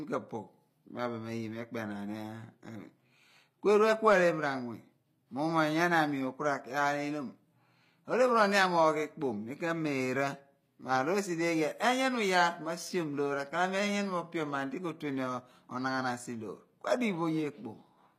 mi ko pogh ku mi abem mo ekpeanaan ku eeru eku alephiri anmany mughumo onyani aami ku ra ki aa ihlom olophiri oony di amoogh ekpom mi ka/meera loor esi di eeghe iyaar enyenum iyaar ma asiom loor ana odny enum opioman di ku hu ni onaghanan siloor ku adighi bo oye ekpom